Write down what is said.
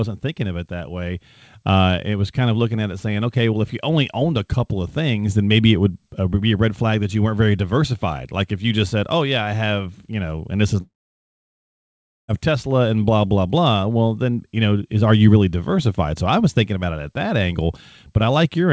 wasn't thinking of it that way. Uh, it was kind of looking at it saying, okay, well, if you only owned a couple of things, then maybe it would uh, be a red flag that you weren't very diversified. Like if you just said, oh yeah, I have you know, and this is have Tesla and blah blah blah. Well, then you know, is are you really diversified? So I was thinking about it at that angle, but I like your